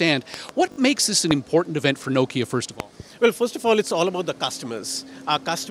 stand. What makes this an important event for Nokia, first of all? Well, first of all, it's all about the customers. Our customers